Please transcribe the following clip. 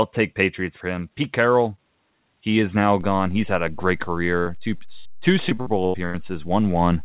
take Patriots for him. Pete Carroll, he is now gone. He's had a great career, two two Super Bowl appearances, one one